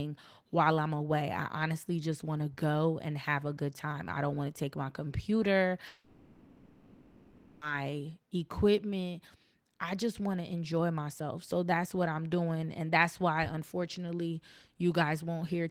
while I'm away. I honestly just want to go and have a good time. I don't want to take my computer. my equipment. I just want to enjoy myself. So that's what I'm doing. And that's why, unfortunately, you guys won't hear